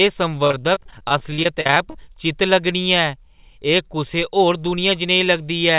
एह् संवर्धत असलियत ऐप चित्त-लग्गनी ऐ। एह् कुसै होर दुनिया जनेही लगदी ऐ।